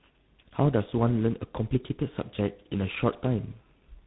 how does one learn A complicated subject in A short time